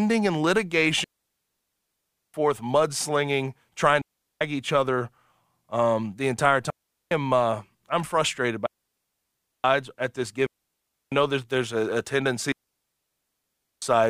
ending in litigation forth mudslinging, trying each other um, the entire time. am uh, I'm frustrated by sides at this given know there's there's a, a tendency side